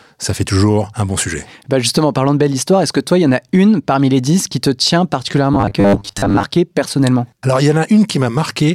ça fait toujours un bon sujet. Bah, justement, parlant de belle histoire, est-ce que toi, il y en a une parmi les dix qui te tient particulièrement à cœur ou qui t'a marqué personnellement Alors, il y en a une qui m'a marqué